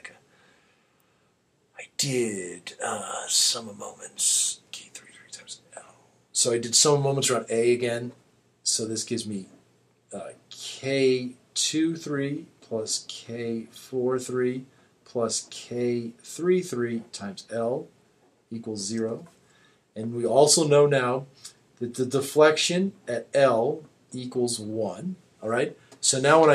I did uh, of moments. K three, three times. L. So I did of moments around A again. So this gives me uh, K two three plus K four three plus K three three times L equals zero. And we also know now that the deflection at L equals 1. All right. So now when